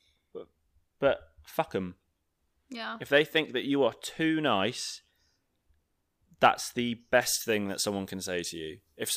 but, but fuck them. Yeah. If they think that you are too nice, that's the best thing that someone can say to you. If